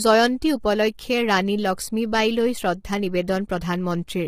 জয়ন্তী উপলক্ষে ৰাণী লক্ষ্মীবাঈলৈ শ্ৰদ্ধা নিবেদন প্ৰধানমন্ত্ৰীৰ